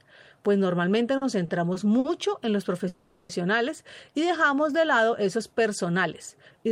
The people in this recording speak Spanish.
pues normalmente nos centramos mucho en los profesionales y dejamos de lado esos personales. Y